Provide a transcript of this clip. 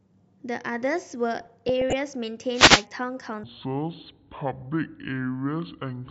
the others were areas maintained by town councils public areas and